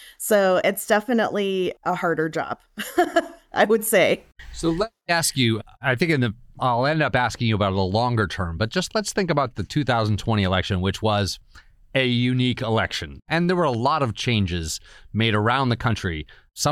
so it's definitely a harder job I would say. So let me ask you. I think in the I'll end up asking you about the longer term, but just let's think about the 2020 election, which was a unique election, and there were a lot of changes made around the country. Some